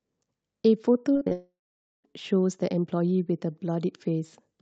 a photo that shows the employee with a bloodied face